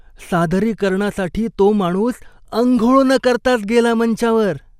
सादरीकरणासाठी तो माणूस आंघोळ न करताच गेला मंचावर.